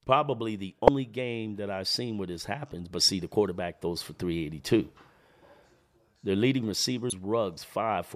Probably the only game that I've seen where this happens, but see, the quarterback throws for 382. Their leading receivers, Ruggs, five for